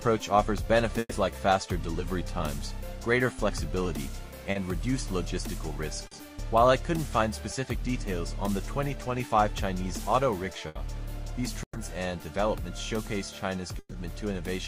approach offers benefits like faster delivery times, greater flexibility, and reduced logistical risks. While I couldn't find specific details on the 2025 Chinese auto rickshaw, these trends and developments showcase China's commitment to innovation